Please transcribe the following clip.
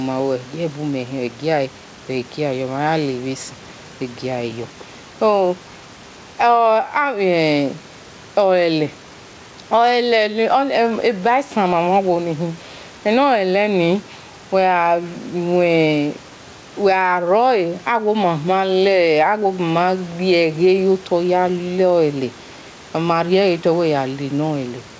huma bho uwe agi abume khen yo so emhen oleze-olele eba esa womama mi khian, eno-leleni uwe-gha rore uwe gharie ghe yo tor, uwi-yan lo-le-le